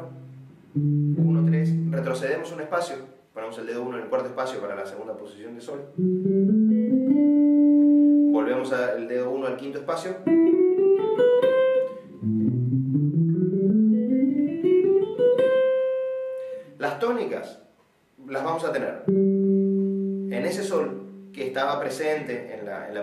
1, 3. Retrocedemos un espacio, ponemos el dedo 1 en el cuarto espacio para la segunda posición de sol. Volvemos al dedo 1 al quinto espacio. Las tónicas las vamos a tener en ese sol que estaba presente en la, en la